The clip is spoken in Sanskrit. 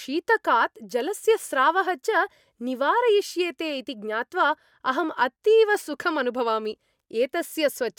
शीतकात् जलस्य स्रावः च निवारयिष्येते इति ज्ञात्वा अहम् अतीव सुखम् अनुभवामि। एतस्य